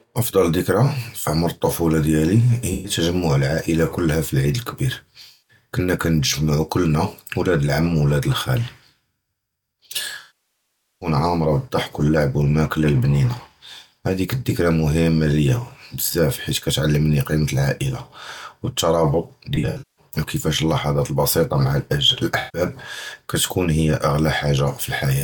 אַפְדָּא דִכְרַא פִי עֻמְר הַטּוּפּוּלָה דִיַּלִי הִי תַּגַּ'מְּעוּע הַעַאִילַה קֻלָּה פַלְעִיד הַקְּבִיר, קִנְנַתְגַּמְּעוּ כֻּּלְּנָא וּלַד הַעַם וּלַד הַחַאל, מְעַמְרָה בַּדְּדַחְק וְהַלְעַבּ וְהַמַּאקְלָה הַבַּנִינָה, הַדִּכְרַא הַדֶּא מֻهِמָּה לִיָּא בְזַאפ חִית קִתְעַלְּמִי קִימַת הַעַאִילַה וְהַתְּרַאבּוּט דִיַּלְנָא, וְכִיפַאש הַלַּחַצַאת הַבְּסִيطָה מַעַ הַאֻגּ הַאַחְבָּאב תְּקוּן הִי אַגְלַא חַאגָה פִי